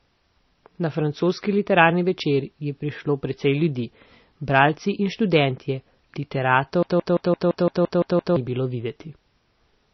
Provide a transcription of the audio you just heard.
Na francoski literarni večer je prišlo precej ljudi, bralci in študentje, literatov ni bilo videti.